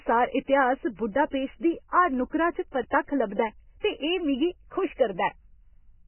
इतिहास बुडापेस्ट दी हर नुक्करा च परतक्ख लभदा ऐ, ते एह् मिगी खुश करदा ऐ।